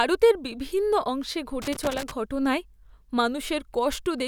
ভারতের বিভিন্ন অংশে ঘটে চলা ঘটনায় মানুষের কষ্ট